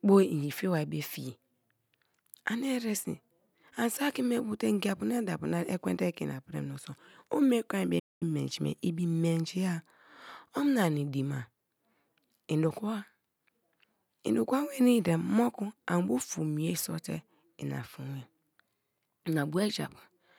bo en ye fie ye fie ba bo fie ani eresi ani saki me mute ngiapu na daapu na kwen te keina pri mioso o mie kan be menji me ibi menji a omnani deima in dokuoa en dokua nwenii te moku an bu fom ye so te ina fom-e, ina bue japu